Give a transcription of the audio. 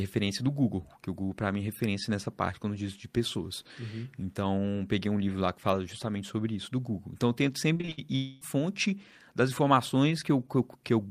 referência do Google, que o Google para mim é referência nessa parte quando diz de pessoas. Uhum. Então, peguei um livro lá que fala justamente sobre isso, do Google. Então, eu tento sempre ir fonte das informações que eu, que eu, que eu